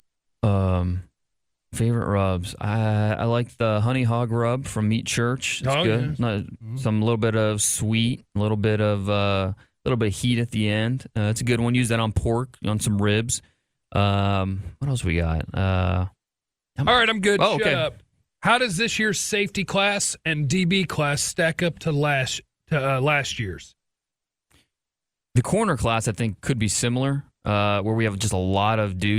Um, favorite rubs. I I like the honey hog rub from Meat Church. It's oh, good. Yes. Not, mm-hmm. Some little bit of sweet, a little bit of a uh, little bit of heat at the end. Uh, it's a good one. Use that on pork on some ribs. Um, what else we got? Uh, all right, I'm good. Oh, Shut okay. up. How does this year's safety class and DB class stack up to last to uh, last year's? The corner class, I think, could be similar uh, where we have just a lot of dudes